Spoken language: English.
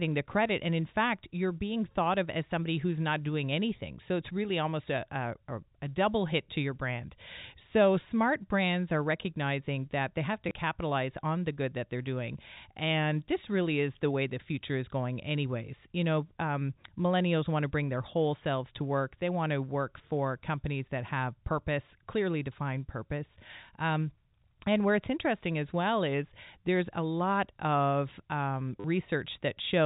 getting the credit and in fact you're being thought of as somebody who's not doing anything so it's really almost a, a, a double hit to your brand so smart brands are recognizing that they have to capitalize on the good that they're doing and this really is the way the future is going anyways you know um, millennials want to bring their whole selves to work they want to work for companies that have purpose clearly defined purpose um, and where it's interesting as well is there's a lot of um, research that